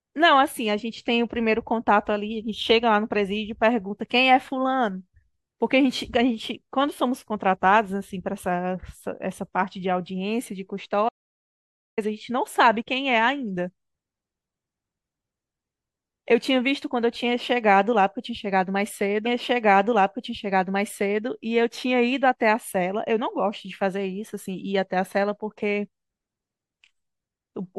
Não, assim, a gente tem o primeiro contato ali, a gente chega lá no presídio e pergunta quem é fulano? Porque a gente, a gente, quando somos contratados, assim, para essa, essa, essa parte de audiência, de custódia, presa, a gente não sabe quem é ainda. Eu tinha visto quando eu tinha chegado lá, porque eu tinha chegado mais cedo, e eu tinha ido até a cela. Eu não gosto de fazer isso, assim, ir até a cela, porque o-